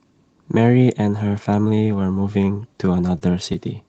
Mary and her family were moving to another city